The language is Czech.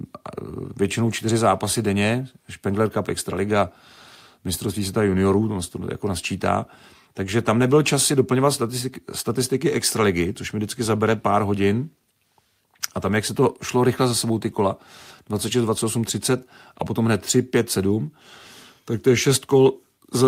většinou čtyři zápasy denně, Spengler Cup, Extraliga, mistrovství světa juniorů, to nás to jako nasčítá. Takže tam nebyl čas si doplňovat statistiky, statistiky extraligy, což mi vždycky zabere pár hodin. A tam, jak se to šlo rychle za sebou ty kola, 26, 28, 30 a potom hned 3, 5, 7, tak to je šest kol za